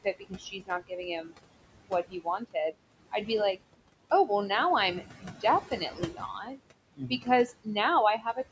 fit because she's not giving him what he wanted, I'd be like, oh, well, now I'm definitely not mm-hmm. because now I have a